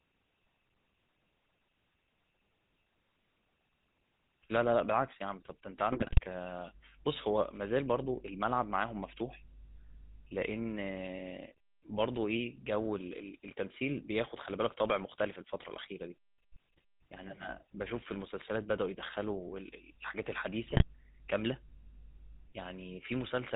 لا لا لا بالعكس يا عم طب ده انت عندك آه، بص هو مازال برضو الملعب معاهم مفتوح لان آه، برضو ايه جو ال- ال- التمثيل بياخد خلي بالك طابع مختلف الفتره الاخيره دي يعني انا بشوف في المسلسلات بدأوا يدخلوا ال- ال- الحاجات الحديثة كاملة يعني في مسلسل